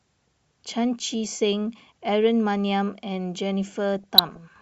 Chan Chee Seng Aaron Maniam and Jennifer Tham